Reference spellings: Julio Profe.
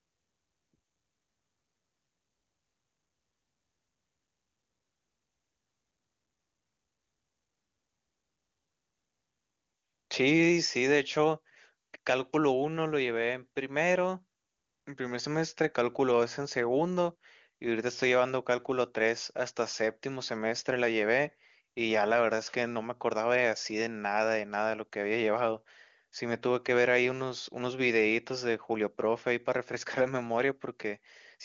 Sí, sí, de hecho, cálculo uno lo llevé en primero En primer semestre cálculo 2 en segundo y ahorita estoy llevando cálculo 3 hasta séptimo semestre la llevé y ya la verdad es que no me acordaba de así de nada, de nada de lo que había llevado. Sí me tuve que ver ahí unos, unos videitos de Julio Profe ahí para refrescar la memoria porque sí